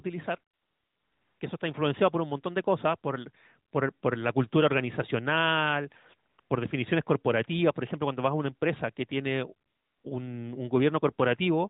utilizar, que eso está influenciado por un montón de cosas, por, el- por el- por la cultura organizacional, por definiciones corporativas, por ejemplo, cuando vas a una empresa que tiene un, un gobierno corporativo,